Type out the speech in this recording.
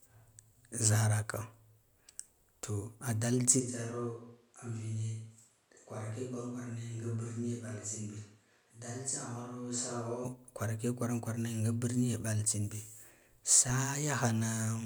zaraka to adal jhigharo an vire kwarake kwaran kwarane nga birni ɓal tsinbi dal tsaghwaro kwaran kwarane uga barni ɓal tsinbi yahanan